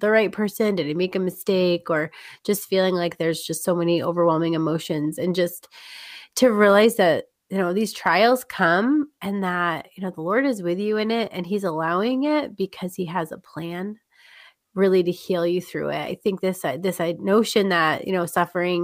the right person did i make a mistake or just feeling like there's just so many overwhelming emotions and just to realize that you know these trials come and that you know the lord is with you in it and he's allowing it because he has a plan really to heal you through it i think this uh, this uh, notion that you know suffering